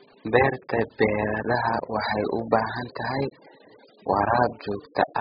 Beerta baradhada waxay u baahan tahay waraab joogto